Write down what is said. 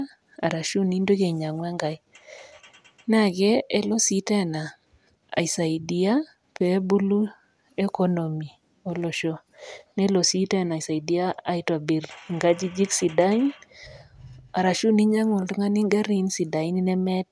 arashu nintoki ainyang'u enkae. Naake elo sii tena aisaidia peebulu economy olosho, nelo sii tena aisaidia aitobir nkajijik sidan arashu ninyang'u oltung'ani ng'ariin sidain nemeeta